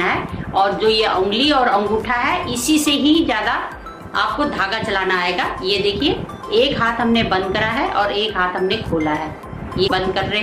है और जो ये उंगली और अंगूठा है इसी से ही ज़्यादा आपको धागा चलाना आएगा ये देखिए एक हाथ हमने बंद करा है और एक हाथ हमने खोला है बंद कर रहे